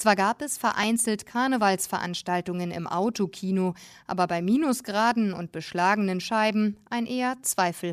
Zwar gab es vereinzelt Karnevalsveranstaltungen im Autokino, aber bei Minusgraden und beschlagenen Scheiben ein eher zweifelhaftes